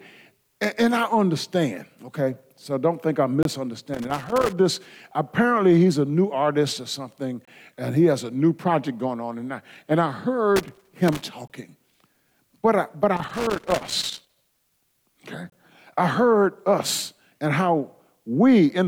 and, I understand, okay? So don't think I'm misunderstanding. I heard this, apparently he's a new artist or something, and he has a new project going on. And I, and I heard him talking, but I, but I heard us, okay? I heard us and how we in